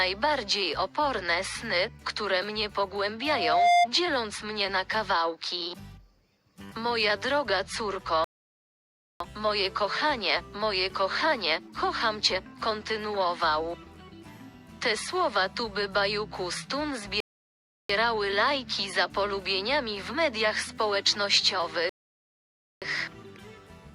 najbardziej oporne sny, które mnie pogłębiają, dzieląc mnie na kawałki. Moja droga córko, moje kochanie, moje kochanie, kocham cię, kontynuował. Te słowa tuby Bajuku Stun zbierały lajki za polubieniami w mediach społecznościowych.